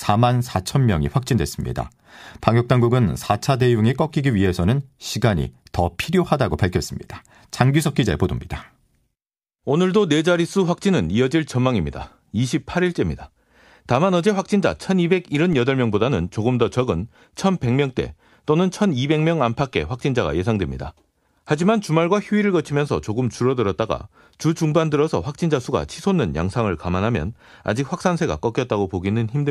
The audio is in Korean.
4만 4천 명이 확진됐습니다. 방역당국은 4차 대응이 꺾이기 위해서는 시간이 더 필요하다고 밝혔습니다. 장규석 기자의 보도입니다. 오늘도 네 자릿수 확진은 이어질 전망입니다. 28일째입니다. 다만 어제 확진자 1278명보다는 조금 더 적은 1100명대 또는 1200명 안팎의 확진자가 예상됩니다. 하지만 주말과 휴일을 거치면서 조금 줄어들었다가 주 중반 들어서 확진자 수가 치솟는 양상을 감안하면 아직 확산세가 꺾였다고 보기는